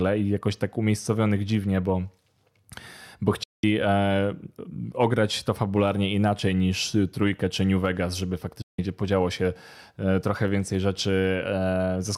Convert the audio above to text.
i jakoś tak umiejscowionych dziwnie, bo bo chcieli e, ograć to fabularnie inaczej niż trójkę czy New Vegas, żeby faktycznie gdzie podziało się e, trochę więcej rzeczy e,